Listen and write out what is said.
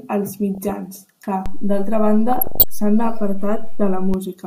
als mitjans, que, d'altra banda, s'han apartat de la música.